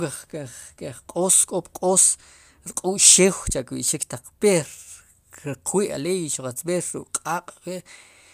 nk'ej k'ej k'ej q'oos k'o pq'oos rq'u'x xew cha' kb'ixik taq b'er riq wi'aleey b'eer ruk' q'aq'